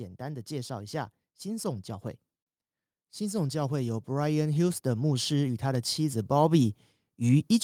简单的介绍一下新颂教会。新颂教会由 Brian Hughes 的牧师与他的妻子 Bobby 于一九八